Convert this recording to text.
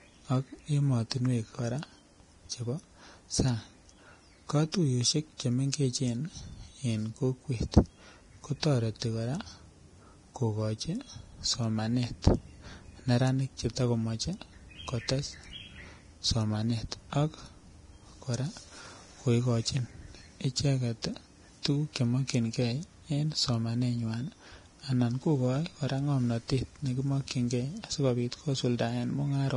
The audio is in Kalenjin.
ak emotinywek kora chepo sang katuiyosiek chemengechen en kokwet kotoreti kora kokochi somanet neranik cheto komoche kotes somanet ak kora kokochi icheket ii tukuk chemokyinge en somanenywan alan kokoi kora ng'omnotet nekimokyinge asikobit kosuldaen mung'arosiekwak.